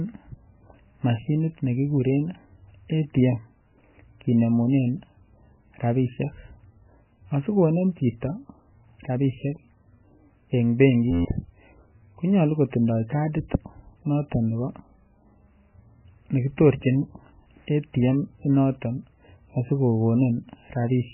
mashinit nekikuren ATM kinemunen rapishek asikonem chito rapishek eng' benkit konyolu kotindoi kadit noto nebo nekitorjin ATM in noton asikokonin rapishek